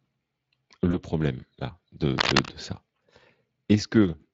le problème là de, ça, est-ce que